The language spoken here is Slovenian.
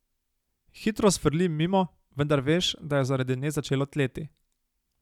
Hitro sfrli mimo, vendar veš, da je zaradi nje začelo tleti.